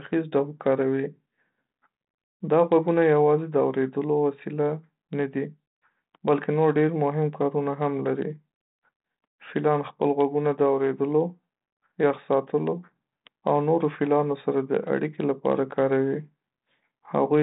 اړخیز ډول کاروي. دا غوږونه یوازې د اورېدلو وسیله نه دي، بلکې نور ډېر مهم کارونه هم لري. فیلان خپل غوږونه د اورېدلو، یخ ساتلو، او نورو فیلانو سره د اړیکې لپاره کاروي. هغوی